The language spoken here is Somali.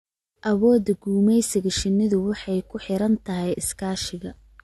Awoodda gumeysiga shinnidu waxay ku xiran tahay iskaashiga.